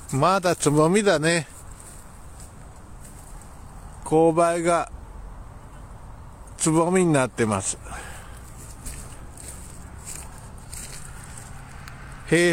まだつぼみだね勾配がつぼみになってます平